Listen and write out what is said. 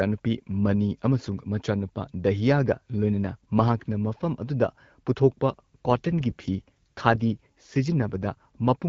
ꯃꯆꯥꯅꯨꯄꯤ ꯃꯅꯤ ꯑꯃꯁꯨꯡ ꯃꯆꯥꯅꯨꯄꯥ ꯗꯍꯌꯥꯒ ꯂꯣꯢꯅꯅ, ꯃꯍꯥꯛꯅ ꯃꯐꯝ ꯑꯗꯨꯗ ꯄꯨꯊꯣꯛꯄ ꯀꯣꯇꯟꯒꯤ ꯐꯤ, ꯈꯥꯗꯤ ꯁꯤꯖꯤꯟꯅꯕꯗ ꯃꯄꯨꯡ